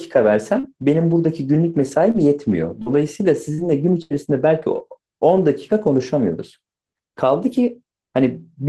dakika versem benim buradaki günlük mesaim yetmiyor. Dolayısıyla sizinle gün içerisinde belki o- 10 dakika konuşamıyoruz. Kaldı ki hani